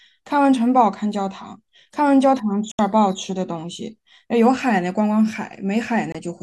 看完城堡看教堂，看完教堂吃点儿不好吃的东西，要有海呢逛逛海，没海呢就回